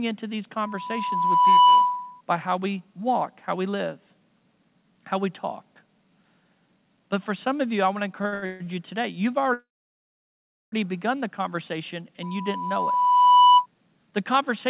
into these conversations with people by how we walk, how we live how we talk. But for some of you, I want to encourage you today, you've already begun the conversation and you didn't know it. The conversation